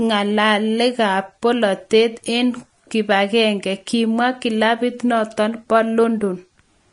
ng'alekab bolatet en kibagenge," kimwa kilabit noton bo London.